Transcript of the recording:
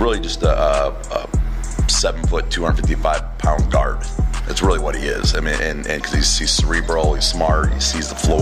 really just a, a, seven foot, 255 pound guard. That's really what he is. I mean, and because he's, he's, cerebral, he's smart, he sees the floor,